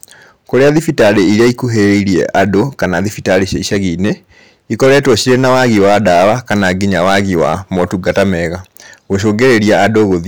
kũrĩa thibitari iria ikuhĩrĩirie andũ kana thibitari cia icagi-inĩ, ikoretwo ciĩna wagi wa dawa kana nginya wagi wa motungata mega, gũcũngĩrĩria andũ gũthiĩ